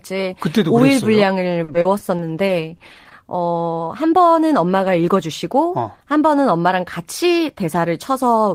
이제 5일 분량을 외웠었는데 어, 한 번은 엄마가 읽어주시고, 어. 한 번은 엄마랑 같이 대사를 쳐서